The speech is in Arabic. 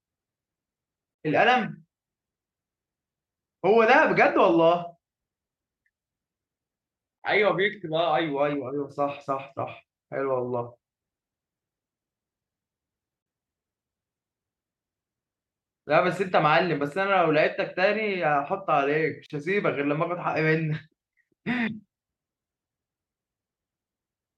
القلم هو ده بجد والله ايوه بيكتب اه ايوه ايوه ايوه صح صح صح حلو والله لا بس انت معلم بس انا لو لعبتك تاني هحط عليك مش هسيبك غير لما اخد حقي منك